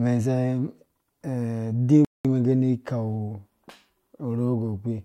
umɛn zi udikpi umɛn ki mi ikau urogo kpi,